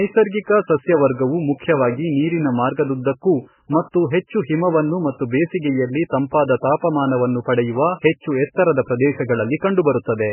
ನೈಸರ್ಗಿಕ ಸಸ್ಯವರ್ಗವು ಮುಖ್ಯವಾಗಿ ನೀರಿನ ಮಾರ್ಗದುದ್ದಕ್ಕೂ ಮತ್ತು ಹೆಚ್ಚು ಹಿಮವನ್ನು ಮತ್ತು ಬೇಸಿಗೆಯಲ್ಲಿ ತಂಪಾದ ತಾಪಮಾನವನ್ನು ಪಡೆಯುವ ಹೆಚ್ಚು ಎತ್ತರದ ಪ್ರದೇಶಗಳಲ್ಲಿ ಕಂಡುಬರುತ್ತದೆ.